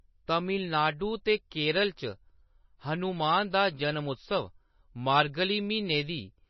तमिलनाडु ते केरल च, हनुमान दा जनम-उत्सव मार्गली म्हीने दी